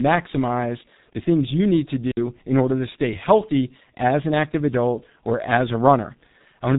maximize the things you need to do in order to stay healthy as an active adult or as a runner. I'm going